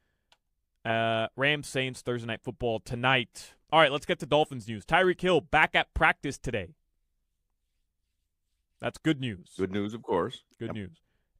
Uh, Rams Saints Thursday night football tonight. All right, let's get to Dolphins news. Tyreek Hill back at practice today. That's good news. Good news, of course. Good yep. news.